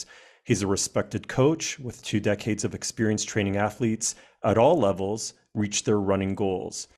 He's a respected coach with two decades of experience training athletes at all levels reach their running goals.